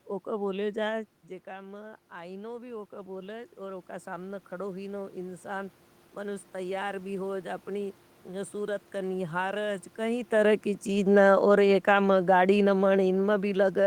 वो को बोले जाएँ, आईनो भी वो को बोले जाएँ और वो का सामन खड़ो हीनो इनसान। मनुस्त तयार भी हो जाएँ, अपनी सूरत का निहार जाएँ। कहीं तरह की चीज़ न और ये काम गाड़ी न मनें इन में भी लगएँ।